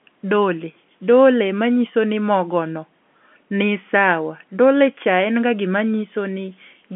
dole, dole manyiso ni mogo no ni sawa. Dolecha en ga gima nyiso ni